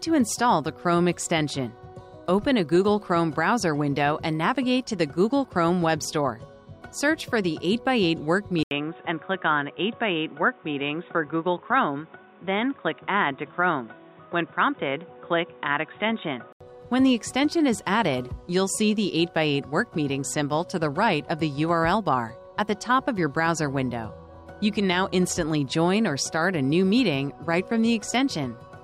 to install the Chrome extension. Open a Google Chrome browser window and navigate to the Google Chrome Web Store. Search for the 8x8 Work Meetings and click on 8x8 Work Meetings for Google Chrome, then click Add to Chrome. When prompted, click Add Extension. When the extension is added, you'll see the 8x8 Work Meeting symbol to the right of the URL bar at the top of your browser window. You can now instantly join or start a new meeting right from the extension.